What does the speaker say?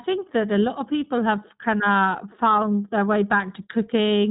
think that a lot of people have kind of found their way back to cooking